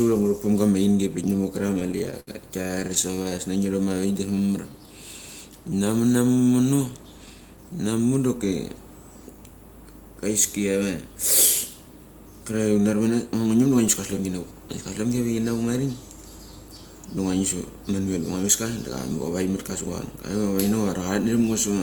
ia ngu ra pim gama aingi namat karak ma marik mia rares ava snaien irom avik da abas mamar. Nnga namu, namu imono inanu doki heiski kiave. Krai ngurimanos. Nguania ngu ngim da ngalu asutlam gianavok, sutlam gia navuk marik. Da nga ngim sevet ma Manuel, da ngua meska de vaimetka sa gua chen. Ave va karet inavuk diva karat narem ngo sama